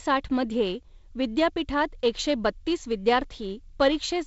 मध्ये विद्यापीठात एकशे बत्तीस विद्यार्थी परीक्षेस